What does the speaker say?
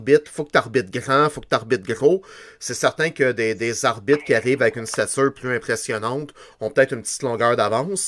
t'arbitres, faut que t'arbitres grand, faut que t'arbitres gros. C'est certain que des, des, arbitres qui arrivent avec une stature plus impressionnante ont peut-être une petite longueur d'avance,